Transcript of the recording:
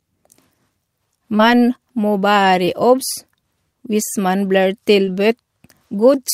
Man må være obs hvis man blir tilbudt gods,